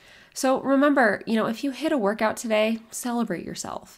so remember, you know, if you hit a workout today, celebrate yourself.